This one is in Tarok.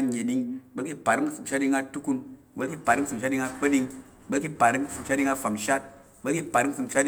anənɗing, ìgba̱l pa̱ parəm ka̱ ìsəm shatɗing atukun, ìgba̱l pa̱ parəm ka̱ ìsəm shatɗing akpa̱ɗing, ìgba̱l pa̱ parəm ka̱ ìsəm shatɗing afangzəngtəng, ìgba̱l pa̱